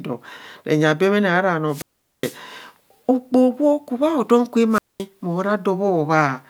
doo ernyi abemene ara bhanoo okpoho gwo ku bha otom kwem mo ra do bho bhaa